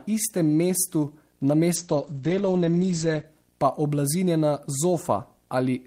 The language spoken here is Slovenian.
istem mestu, namesto delovne mize pa oblazinjena zofa ali